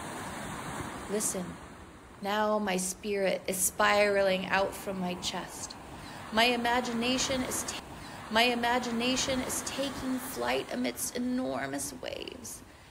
Listen now my spirit is spiraling out from my chest. My imagination is taking flight amidst enormous waves.